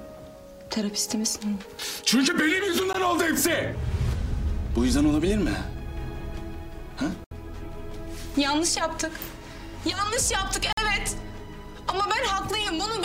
Terapist misin onun? Çünkü benim yüzümden oldu hepsi. Bu yüzden olabilir mi? Yanlış yaptık. Yanlış yaptık evet. Ama ben haklıyım bunu